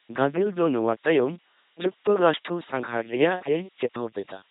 ᱜᱟᱫᱮᱞ ᱫᱚ ᱱᱚᱣᱟ ᱛᱟᱭᱚᱢ ᱡᱩᱠᱛᱚᱨᱟᱥᱴᱨᱚ ᱥᱟᱸᱜᱷᱟᱨ ᱨᱮᱭᱟᱜ ᱮ ᱮᱛᱚᱦᱚᱵ ᱮᱫᱟ ᱾